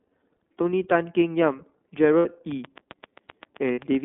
Tony Tan Keng Yam Gerard Ee and David